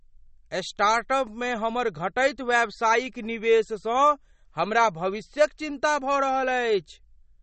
स्टार्टअपमे हमर घटैत व्यावसायिक निवेशसँ हमरा भविष्यक चिन्ता भऽ रहल अछि।